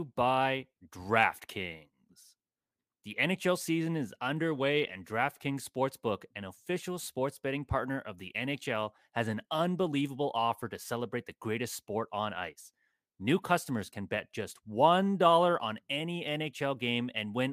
by DraftKings. The NHL season is underway, and DraftKings Sportsbook, an official sports betting partner of the NHL, has an unbelievable offer to celebrate the greatest sport on ice. New customers can bet just $1 on any NHL game and win